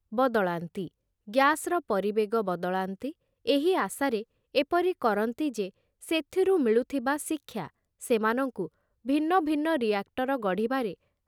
ବଦଳାନ୍ତି, ଗ୍ୟାସ୍‌ର ପରିବେଗ ବଦଳାନ୍ତି ଏହି ଆଶାରେ ଏପରି କରନ୍ତି, ଯେ ସେଥିରୁ ମିଳୁଥିବା ଶିକ୍ଷା ସେମାନଙ୍କୁ ଭିନ୍ନଭିନ୍ନ ରିଆକ୍ଟର ଗଢ଼ିବାରେ